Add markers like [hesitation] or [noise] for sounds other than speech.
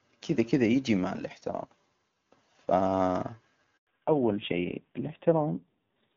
كدا- كدا يجي مع الإحترام ف [hesitation] أول شي الاحترام،